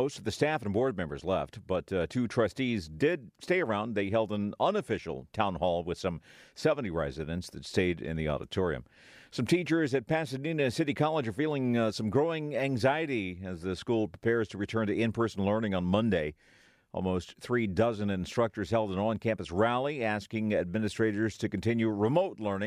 Most of the staff and board members left, but uh, two trustees did stay around. They held an unofficial town hall with some 70 residents that stayed in the auditorium. Some teachers at Pasadena City College are feeling uh, some growing anxiety as the school prepares to return to in person learning on Monday. Almost three dozen instructors held an on campus rally asking administrators to continue remote learning,